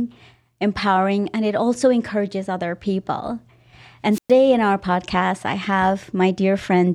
empowering, and it also encourages other people. And today in our podcast, I have my dear friend